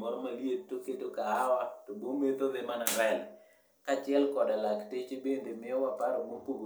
moro maliet to keto kaawa, to boometho odhi mana mbele. Kaachiel koda lakteche bende miowa paro